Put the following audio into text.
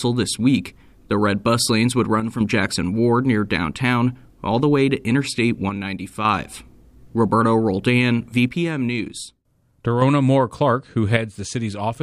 this week. The red bus lanes would run from Jackson Ward near downtown all the way to Interstate 195. Roberto Roldan, VPM News. Dironna Moore Clarke, who heads the city's Office